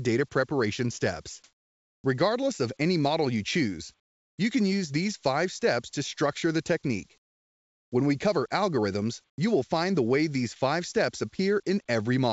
data preparation steps. Regardless of any model you choose, you can use these five steps to structure the technique. When we cover algorithms, you will find the way these five steps appear in every